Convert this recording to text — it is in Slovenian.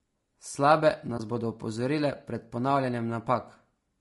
Slabe nas bodo opozorile pred ponavljanjem napak.